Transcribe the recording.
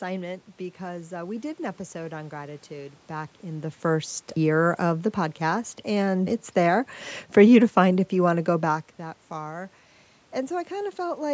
assignment because uh, we did an episode on gratitude back in the first year of the podcast, and it's there for you to find if you want to go back that far. And so I kind of felt